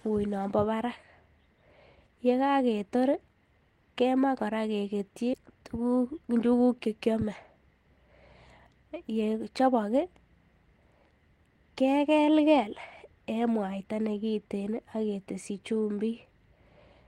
kistoen nombo barak, yekaketor kemaa kora keketyi tukuk njukuk chekiome, yechobok kekelkel en mwaita nekiten ak ketesyi chumbik,